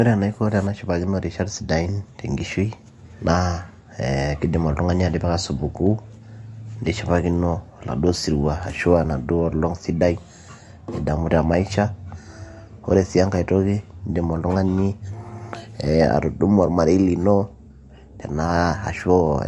ore enaiko tenashipakino irishat sidain tenkishui naa kidim oltung'ani atipika supukuu nishipakino oladuo sirua ashu enaduo olong sidai nidamu te maisha ore sii enkay toki indim oltung'ani ee atudumu olmarei lino tenaa ashu